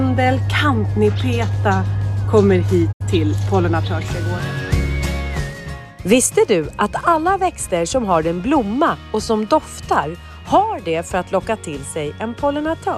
kantnipeta kommer hit till pollinatörsträdgården. Visste du att alla växter som har en blomma och som doftar har det för att locka till sig en pollinatör?